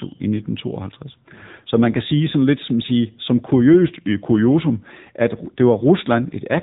i 1952. Så man kan sige sådan lidt som, sige, som kuriøst, øh, kuriosum, at det var Rusland, et